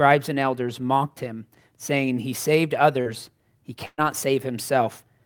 scribes and elders mocked him, saying, He saved others, he cannot save himself.